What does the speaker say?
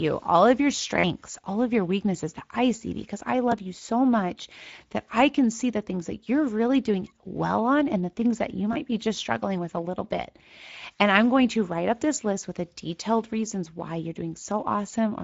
you, all of your strengths, all of your weaknesses that I see because I love you so much that I can see the things that you're really doing well on and the things that you might be just struggling with a little bit. And I'm going to write up this list with the detailed reasons why you're doing so awesome or